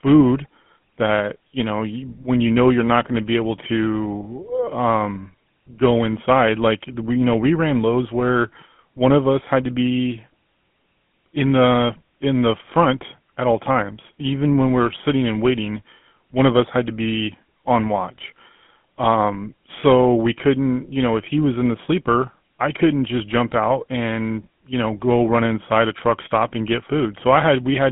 food that, you know, you, when you know you're not going to be able to um go inside like you know, we ran lows where one of us had to be in the in the front at all times. Even when we are sitting and waiting, one of us had to be on watch. Um, so we couldn't, you know, if he was in the sleeper, I couldn't just jump out and, you know, go run inside a truck stop and get food. So I had, we had